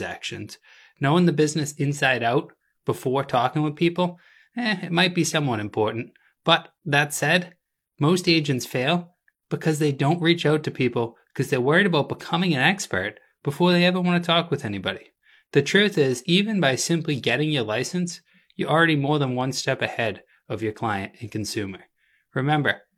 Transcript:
transactions. Knowing the business inside out before talking with people, eh, it might be somewhat important. But that said, most agents fail because they don't reach out to people because they're worried about becoming an expert before they ever want to talk with anybody. The truth is, even by simply getting your license, you're already more than one step ahead of your client and consumer. Remember,